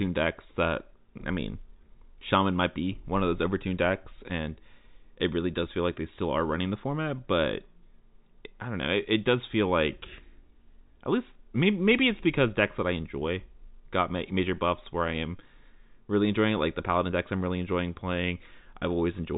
decks that I mean, Shaman might be one of those overtuned decks, and it really does feel like they still are running the format, but I don't know. It, it does feel like at least maybe maybe it's because decks that I enjoy got ma- major buffs where I am really enjoying it. Like the Paladin decks, I'm really enjoying playing. I've always enjoyed